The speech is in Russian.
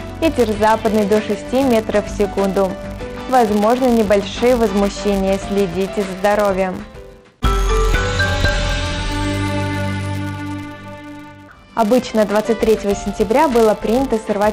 Ветер западный до 6 метров в секунду. Возможно небольшие возмущения. Следите за здоровьем. Обычно 23 сентября было принято сорвать